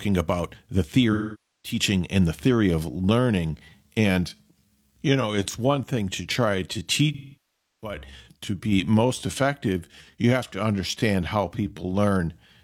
about the theory teaching and the theory of learning. And, you know, it's one thing to try to teach but to be most effective, you have to understand how people learn.